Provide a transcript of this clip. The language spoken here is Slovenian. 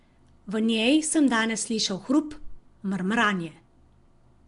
V njej sem danes slišal hrup, mrmranje.